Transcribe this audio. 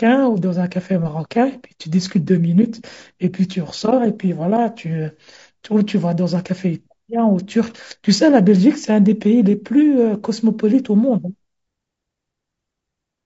ou dans un café marocain, et puis tu discutes deux minutes, et puis tu ressors, et puis voilà, tu, tu, ou tu vas dans un café italien ou turc. Tu sais, la Belgique, c'est un des pays les plus euh, cosmopolites au monde.